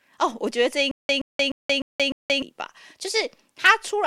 哦。我觉得这应理吧，就是他出